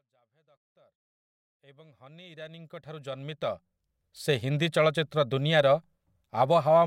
ଜାଭେଦ୍ ଅଖ୍ତର୍ ଏବଂ ହନି ଇରାନୀଙ୍କ ଠାରୁ ଜନ୍ମିତ, ସେ ହିନ୍ଦୀ ଚଳଚ୍ଚିତ୍ର ଦୁନିଆର ଆବହାୱା